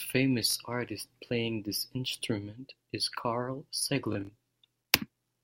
famous artist playing this instrument is Karl Seglem.